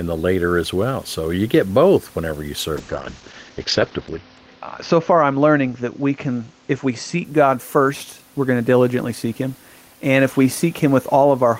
in the later as well. So you get both whenever you serve God acceptably so far I'm learning that we can, if we seek God first, we're going to diligently seek Him, and if we seek Him with all of our